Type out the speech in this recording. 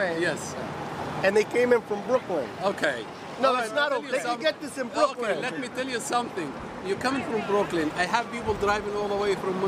Yes. And they came in from Brooklyn. Okay. No, it's not okay. They can get this in Brooklyn. Okay, let me tell you something. You're coming from Brooklyn. I have people driving all the way from